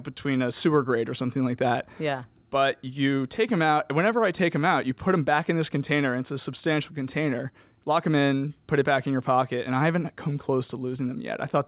between a sewer grate or something like that. Yeah. But you take them out. Whenever I take them out, you put them back in this container. It's a substantial container. Lock them in, put it back in your pocket, and I haven't come close to losing them yet. I thought